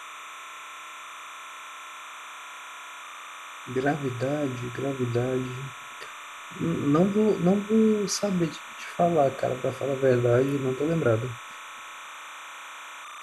Gravidade, gravidade. N- Não vou, não vou saber te te falar, cara, pra falar a verdade, não tô lembrado.